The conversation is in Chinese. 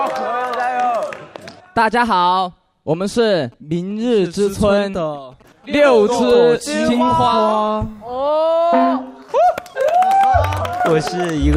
加油，加油！大家好，我们是明日之春的六枝金花。哦。我是一个